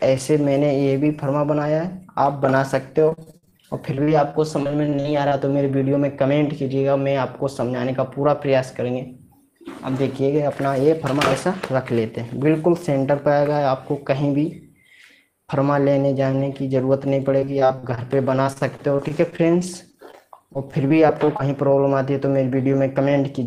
ऐसे मैंने ये भी फर्मा बनाया है आप बना सकते हो और फिर भी आपको समझ में नहीं आ रहा तो मेरे वीडियो में कमेंट कीजिएगा मैं आपको समझाने का पूरा प्रयास करेंगे अब देखिएगा अपना ये फर्मा ऐसा रख लेते हैं बिल्कुल सेंटर पर आएगा आपको कहीं भी फर्मा लेने जाने की ज़रूरत नहीं पड़ेगी आप घर पे बना सकते हो ठीक है फ्रेंड्स और फिर भी आपको कहीं प्रॉब्लम आती है तो मेरी वीडियो में कमेंट